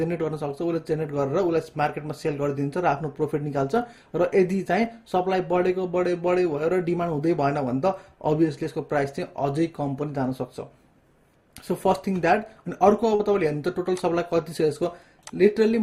generate गर्न सक्छ उसले जेनेरेट गरेर उसलाई मार्केटमा सेल गरिदिन्छ र आफ्नो प्रफिट निकाल्छ र यदि चाहिँ सप्लाई बढेको बढे बढे भयो र डिमान्ड हुँदै भएन भने त अभियसली यसको प्राइस चाहिँ अझै कम पनि जान सक्छ सो फर्स्ट थिङ द्याट अनि अर्को अब तपाईँले हेर्नु त टोटल सप्लाई कति छ यसको लिटरली